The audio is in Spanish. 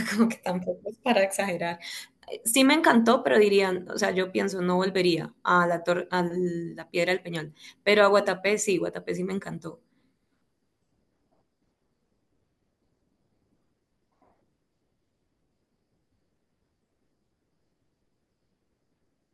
como que tampoco es para exagerar. Eh, Sí me encantó, pero dirían, o sea, yo pienso, no volvería a la torre, a la Piedra del Peñol, pero a Guatapé sí, Guatapé sí me encantó.